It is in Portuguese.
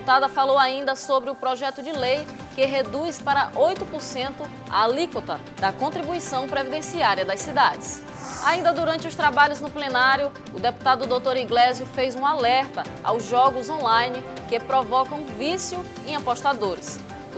deputada falou ainda sobre o projeto de lei que reduz para 8% a alíquota da contribuição previdenciária das cidades. Ainda durante os trabalhos no plenário, o deputado Dr. Iglesio fez um alerta aos jogos online que provocam vício em apostadores. O